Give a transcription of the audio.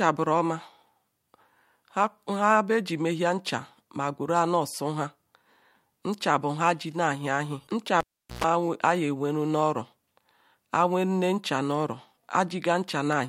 buroma nha beaji mehia ma gwerua nosubaha nja bu nha aji na hia chi nja bwoma ajiweru nu oro awerumnja nu oro ajiga neha na